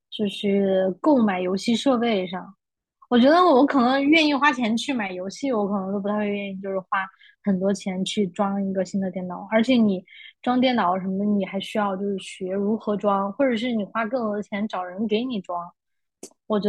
就是购买游戏设备上。我觉得我可能愿意花钱去买游戏，我可能都不太会愿意，就是花很多钱去装一个新的电脑。而且你装电脑什么的，你还需要就是学如何装，或者是你花更多的钱找人给你装。我觉